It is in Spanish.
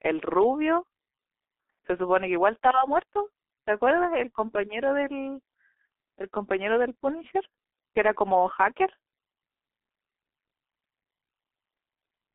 el rubio, se supone que igual estaba muerto. ¿Te acuerdas? El compañero del, el compañero del Punisher, que era como hacker.